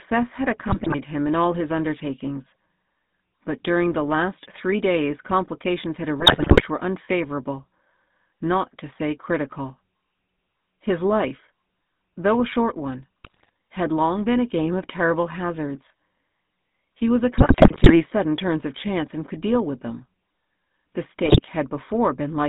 success had accompanied him in all his undertakings. But during the last three days, complications had arisen which were unfavorable, not to say critical. His life, though a short one, had long been a game of terrible hazards. He was accustomed to these sudden turns of chance and could deal with them. The stake had before been life